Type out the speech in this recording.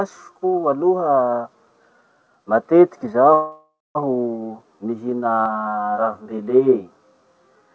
masoko aloha, matetiky zaho mihina ravim-bele, misy aho